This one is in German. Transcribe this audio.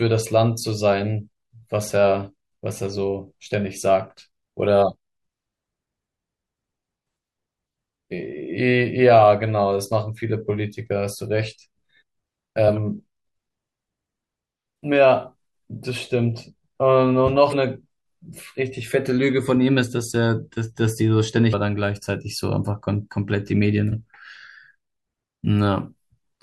das Land zu sein, was er, was er so ständig sagt. Oder I- Ja, genau, das machen viele Politiker, hast du recht. Ähm, ja, das stimmt. Und, und noch eine richtig fette Lüge von ihm ist, dass er, dass, dass die so ständig dann gleichzeitig so einfach kon komplett die Medien Ja.